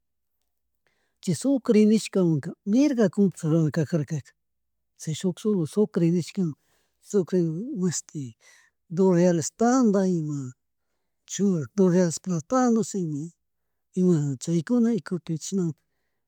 chay sucre nishkawan mirga compras ruradur kajarka chay shuk sol sucre nishkawan sucre imashti dos realestanday ima churak dos reales tanda, dos reales platano, chaymi ima chaykuna y kutin chishna